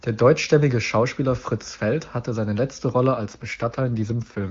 Der deutschstämmige Schauspieler Fritz Feld hatte seine letzte Rolle als Bestatter in diesem Film.